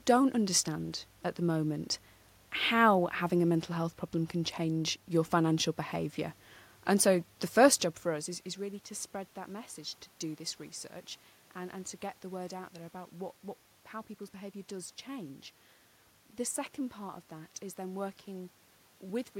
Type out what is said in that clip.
don't understand at the moment how having a mental health problem can change your financial behaviour. And so the first job for us is, is really to spread that message, to do this research and, and to get the word out there about what, what how people's behaviour does change. The second part of that is then working with